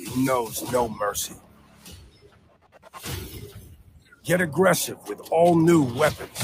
who knows no mercy. Get aggressive with all new weapons,